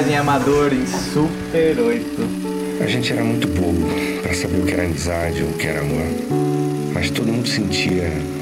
amador em Super 8. A gente era muito bobo para saber o que era amizade ou o que era amor. Mas todo mundo sentia